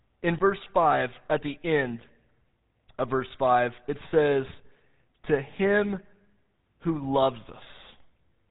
In verse 5, at the end of verse 5, it says, To him who loves us.